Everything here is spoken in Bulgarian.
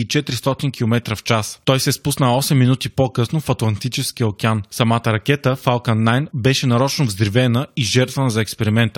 2400 км в час. Той се спусна 8 минути по-късно в Атлантическия океан. Самата ракета Falcon 9 беше нарочно взривена и жертвана за експеримента.